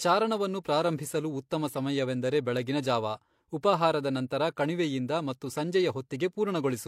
ಚಾರಣವನ್ನು ಪ್ರಾರಂಭಿಸಲು ಉತ್ತಮ ಸಮಯವೆಂದರೆ ಬೆಳಗಿನ ಜಾವ, ಉಪಹಾರದ ನಂತರ ಕಣಿವೆಯಿಂದ ಮತ್ತು ಸಂಜೆಯ ಹೊತ್ತಿಗೆ ಪೂರ್ಣಗೊಳಿಸುವುದು.